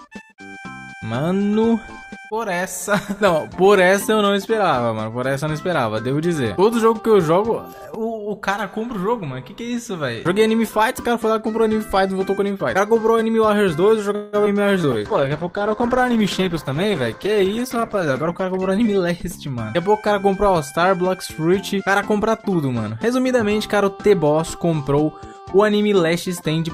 Mano, por essa... Não, por essa eu não esperava, mano. Por essa eu não esperava, devo dizer. Todo jogo que eu jogo, o, o cara compra o jogo, mano. Que que é isso, velho? Joguei Anime Fights, o cara foi lá, comprou Anime Fights, voltou com Anime Fights. O cara comprou Anime Warriors 2, eu jogava Anime Warriors 2. Pô, daqui a pouco o cara comprar Anime Champions também, velho. Que isso, rapaziada. Agora o cara comprou Anime Last, mano. Daqui a pouco o cara comprou All Star, blocks fruit O cara compra tudo, mano. Resumidamente, cara, o T-Boss comprou o anime Lash estende